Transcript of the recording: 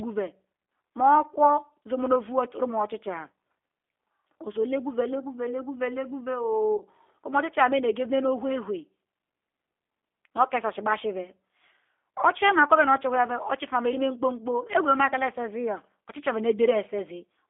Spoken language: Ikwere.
oh whor ya edarizil ma yal nagal ohia ohia yanu akwan oro maka e kpal boivobal hannu